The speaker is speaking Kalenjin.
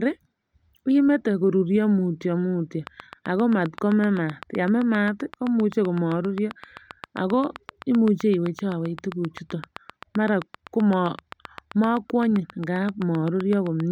ih imete koruryo mutyo mutyo ako mat kome yeme maat ih komuche komoruryo ako imuche iwechowech tuguk chuton mara mokwonyin ngap moruryo komie